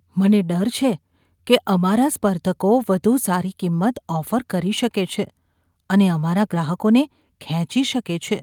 મને ડર છે કે અમારા સ્પર્ધકો વધુ સારી કિંમત ઓફર કરી શકે છે અને અમારા ગ્રાહકોને ખેંચી શકે છે.